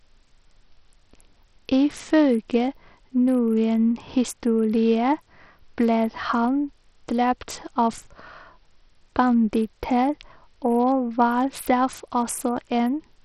Ifølge noen historier ble han drept av banditter, og var selv også en.